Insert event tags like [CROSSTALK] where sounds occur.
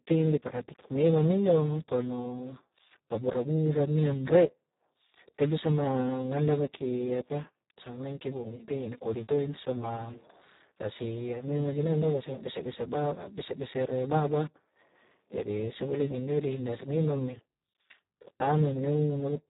botting' diperhatikang memang mi injo', kah nu' pa' bura-bura mi anre' kah intu' samang' anre' maki' apa, samaengki' buntting kodi' to' itu samang' na si' anui' mi naung' do', ngase' bese'-bese' [UNINTELLIGIBLE] bese'-bese' re' bawa, jadi sembelum injo' di' dihindari memang mi, pertama injo' menuru'